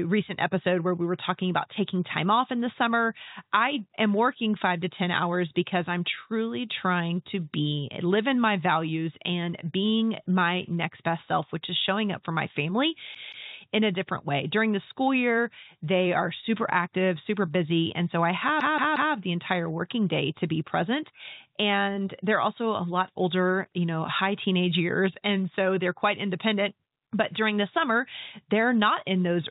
recent episode where we were talking about taking time off in the summer, I am working five to 10 hours because I'm truly trying to be, live in my values and being my next best self, which is showing up for my family in a different way. During the school year, they are super active, super busy. And so I have the entire working day to be present. And they're also a lot older, you know, high teenage years. And so they're quite independent but during the summer, they're not in those